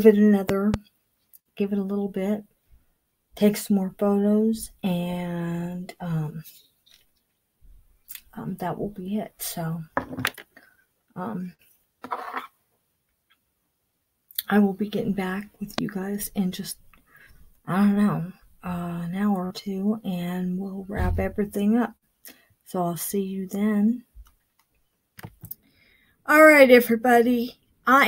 it another give it a little bit, take some more photos, and um, um, that will be it. So, um, I will be getting back with you guys in just, I don't know, uh, an hour or two, and we'll wrap everything up. So, I'll see you then. All right, everybody, I